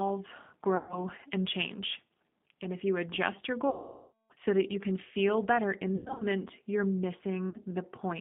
evolve, grow, and change. And if you adjust your so that you can feel better in the moment, you're missing the point.